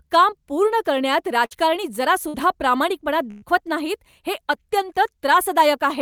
काम पूर्ण करण्यात राजकारणी जरासुद्धा प्रामाणिकपणा दाखवत नाहीत, हे अत्यंत त्रासदायक आहे.